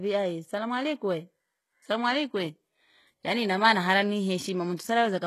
vii ayi salamwaliko? Wee, salamwalika? Wee, yaani inamaana hara ni heshima muntu saraweza